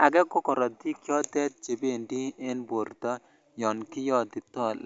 age kokorotik chotet chependi en borto yoon kiyotito